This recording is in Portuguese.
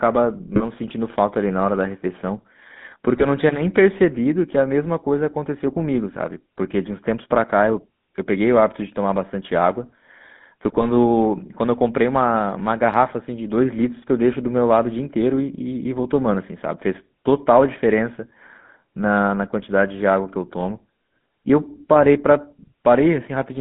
acaba não sentindo falta ali na hora da refeição. Porque eu não tinha nem percebido que a mesma coisa aconteceu comigo, sabe? Porque de uns tempos pra cá eu, eu peguei o hábito de tomar bastante água. Foi quando, quando eu comprei uma, uma garrafa assim de dois litros que eu deixo do meu lado o dia inteiro e, e, e vou tomando, assim, sabe? Fez total diferença na, na quantidade de água que eu tomo. E eu parei para parei assim rapidinho